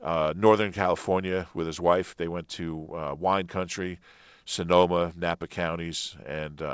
uh, Northern California with his wife. They went to uh, wine country, Sonoma, Napa counties, and